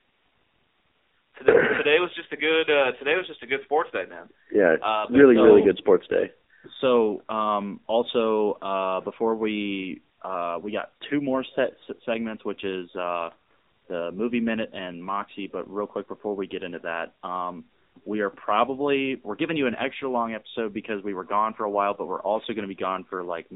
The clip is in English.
today, today was just a good uh, today was just a good sports day, man. Yeah, uh, really, so, really good sports day. So, um, also, uh, before we uh, we got two more set, segments, which is uh, the movie minute and Moxie. But real quick before we get into that, um, we are probably we're giving you an extra long episode because we were gone for a while, but we're also going to be gone for like